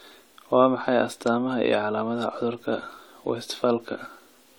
Waa maxay astamaha iyo calaamadaha cudurka Westphalka?